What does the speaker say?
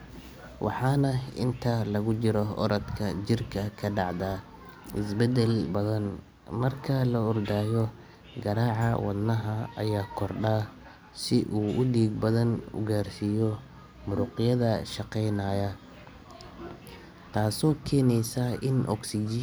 waxaana inta lagu jiro orodka jirka ka dhacda isbeddel badan. Marka la ordayo, garaaca wadnaha ayaa kordha si uu dhiig badan u gaarsiiyo muruqyada shaqeynaya, taasoo keeneysa in oksijiin